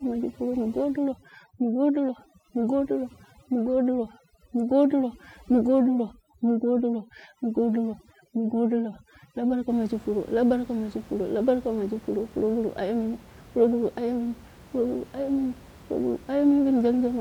mi ji pro mu godiro mu godiro mu godiro mu godiro, mu godiro, mu godiro mu godiro mu godiro mu godiro mu godiro lu barka ma ji pro la barka ma ji pro, la barka maji pro, proguru aye mini, proguru aye mini, pro guru aye mini, proguru aye mini gɨn jang jang ma